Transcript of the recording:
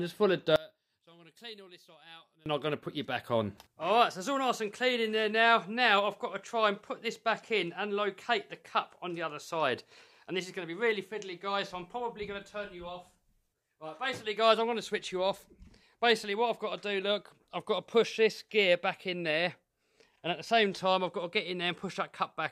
it's full of dirt. So I'm gonna clean all this lot out and then I'm gonna put you back on. All right, so it's all nice and clean in there now. Now I've got to try and put this back in and locate the cup on the other side. And this is gonna be really fiddly, guys, so I'm probably gonna turn you off. All right, basically, guys, I'm gonna switch you off. Basically, what I've got to do, look, I've got to push this gear back in there. And at the same time, I've got to get in there and push that cup back